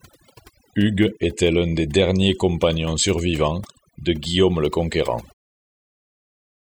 Hugues était l'un des derniers compagnons survivants de Guillaume le Conquérant.